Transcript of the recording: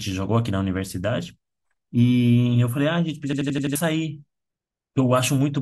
jogou aqui na universidade. E eu falei, ah, a gente podia açaí, que eu acho muito